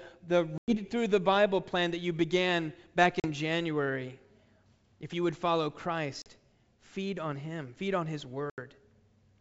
the read through the Bible plan that you began back in January. If you would follow Christ, feed on Him, feed on His Word.